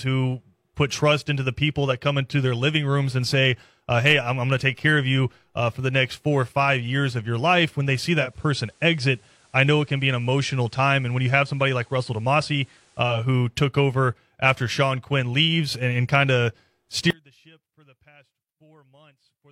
who put trust into the people that come into their living rooms and say, uh, hey, I'm, I'm going to take care of you uh, for the next four or five years of your life. When they see that person exit, I know it can be an emotional time. And when you have somebody like Russell DeMasi, uh, who took over after Shawn Quinn leaves and, and kind of steered